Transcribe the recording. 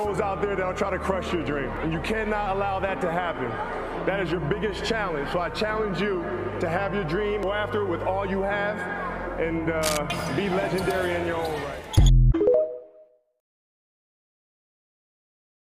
those out there that'll try to crush your dream. And you cannot allow that to happen. That is your biggest challenge. So I challenge you to have your dream, go after it with all you have, and uh, be legendary in your own right.